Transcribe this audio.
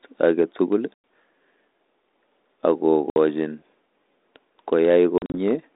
aketugul akokochin koyai komie